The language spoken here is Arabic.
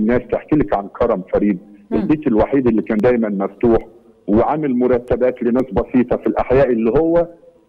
الناس تحكي لك عن كرم فريد البيت الوحيد اللي كان دايما مفتوح وعامل مرتبات لناس بسيطه في الاحياء اللي هو